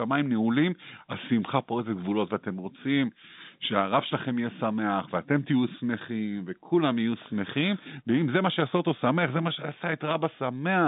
בשמיים נעולים, השמחה פורצת גבולות ואתם רוצים שהרב שלכם יהיה שמח ואתם תהיו שמחים וכולם יהיו שמחים, ואם זה מה שעשה אותו שמח, זה מה שעשה את רבא שמח,